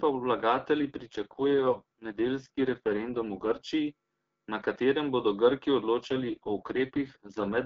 pa vlagatelji pričakujejo nedeljski referendum v Grčiji, na katerem bodo Grki odločali o ukrepih za